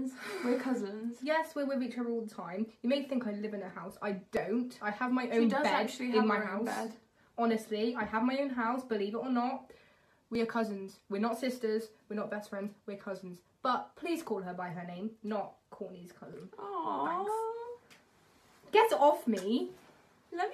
We're cousins. yes, we're with each other all the time. You may think I live in a house. I don't. I have my own bed in my house. Bed. Honestly, I have my own house, believe it or not. We are cousins. We're not sisters. We're not best friends. We're cousins. But please call her by her name, not Courtney's cousin. Aww. Get off me. Love